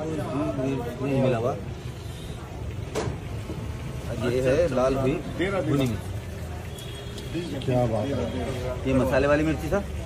कोई नहीं मिला हुआ ये है लाल हुई क्या बात है ये मसाले वाली मिर्ची सर